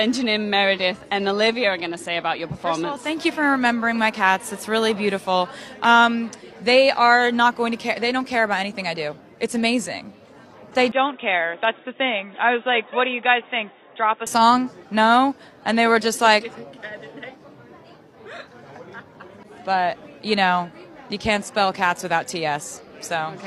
Benjamin, Meredith, and Olivia are going to say about your performance? All, thank you for remembering my cats. It's really beautiful. Um, they are not going to care. They don't care about anything I do. It's amazing. They don't care. That's the thing. I was like, what do you guys think? Drop a song? No? And they were just like. but, you know, you can't spell cats without TS. So